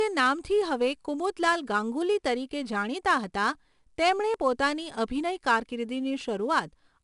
નામથી હવે કુમુદલાલ ગાંગુલી તરીકે જાણીતા હતા, તેમણે પોતાની અભિનય કારકીર્દિની શરૂઆત